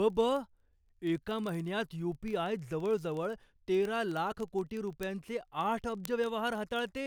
अबब! एका महिन्यात यू.पी.आय. जवळजवळ तेरा लाख कोटी रुपयांचे आठ अब्ज व्यवहार हाताळते.